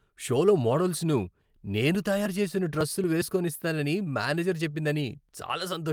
షోలో మోడల్స్ను నేను తయారు చేసిన డ్రెస్సులు వేసుకోనిస్తానని మేనేజర్ చెప్పిందని చాలా